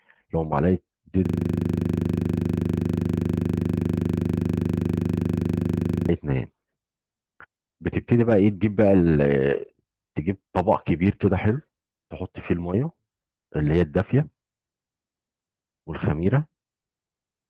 لو معلقة زيت بتاعتنا يعني بتبتدي بقى ايه تجيب بقى ال- تجيب طبق كبير كده حلو تحط فيه الميه اللي هي الدافيه والخميره